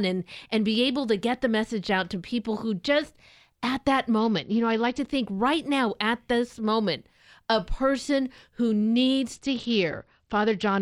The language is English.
and and be able to get the message out to people who just at that moment, you know, I like to think right now at this moment, a person who needs to hear Father John